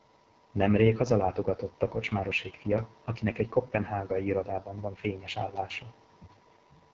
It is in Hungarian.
Nemrég hazalátogatott a kocsmárosék fia, akinek egy koppenhágai irodában van fényes állása.